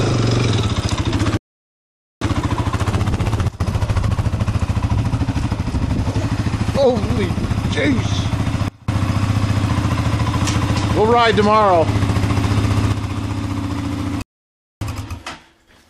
Holy jeez. We'll ride tomorrow.